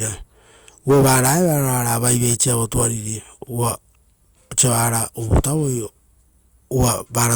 Uva vara evara oara vaivai saro tuariri. uva- osa vara uvutavoi uva vara